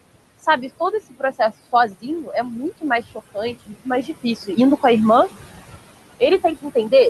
Sabe, todo esse processo sozinho é muito mais chocante, muito mais difícil. Indo com a irmã, ele tem que entender